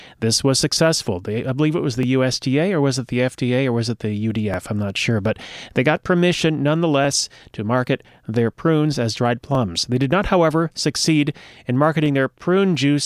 This was successful. They, I believe it was the USDA or was it the FDA or was it the UDF? I'm not sure. But they got permission nonetheless to market their prunes as dried plums. They did not, however, succeed in marketing their prune juice